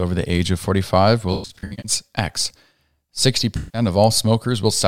over the age of 45 will experience X. 60% of all smokers will